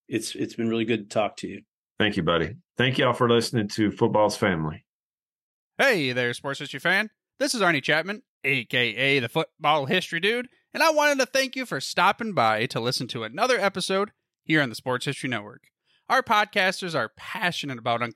it's it's been really good to talk to you. Thank you, buddy. Thank y'all for listening to Football's Family. Hey there, sports history fan. This is Arnie Chapman aka the Football History Dude, and I wanted to thank you for stopping by to listen to another episode here on the Sports History Network. Our podcasters are passionate about